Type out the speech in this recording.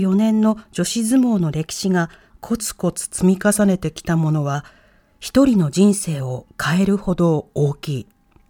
年の女子相撲の歴史がコツコツ積み重ねてきたものは、一人の人生を変えるほど大きい。